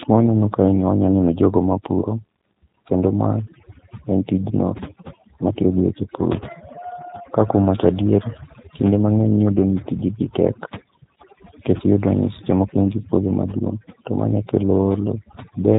ma waneno kae ni wanyaneno jogo ma puro, keno ma en tijno matiyo gi weche pur. Ka kuom wachadier, kinde mang'eny iyudo ni tijni tek. Kech iyudo ni seche moko in gi puodho maduong', to ma nya kelo olo. Ber